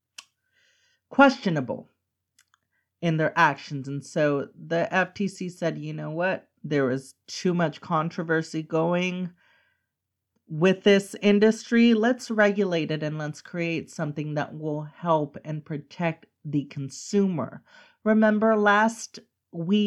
questionable in their actions. And so the FTC said, you know what? There was too much controversy going with this industry, let's regulate it and let's create something that will help and protect the consumer. Remember last week,